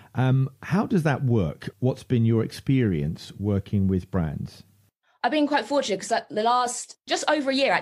Um, how does that work? What's been your experience working with brands? I've been quite fortunate because uh, the last just over a year